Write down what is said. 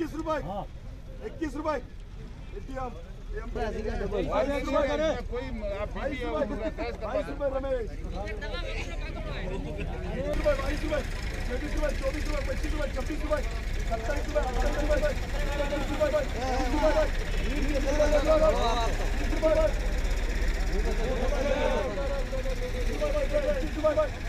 रुपये इक्कीस रुपये ए